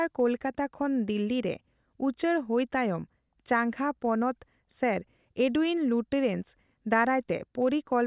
ᱠᱳᱞᱠᱟᱛᱟ ᱠᱷᱚᱱ ᱫᱤᱞᱞᱤ ᱨᱮ ᱩᱪᱟᱹᱲ ᱦᱳᱭ ᱛᱟᱭᱚᱢ ᱪᱟᱜᱷᱟ ᱯᱚᱱᱚᱛ ᱥᱮᱨ ᱮᱰᱩᱭᱤᱱ ᱞᱩᱴᱤᱭᱮᱱᱥ ᱫᱟᱨᱟᱭ ᱛᱮ